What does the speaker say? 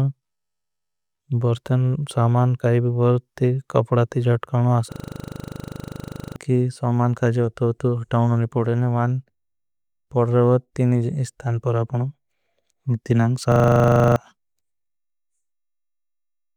बरतन। सामान काई भी बरत ते कपड़ा ते जट करना। आसान क्याकि सामान का जब तो तोड़ा होने पड़े ने वान पड़ा। रहा था तीनी जब इस तान पर आपने मुत्ति नांग साप